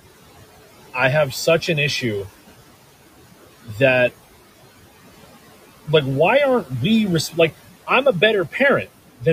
I have such an issue that like why aren't we res- like I'm a better parent than